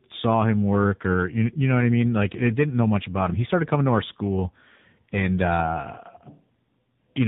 saw him work or you, you know what I mean. Like I didn't know much about him. He started coming to our school, and uh, you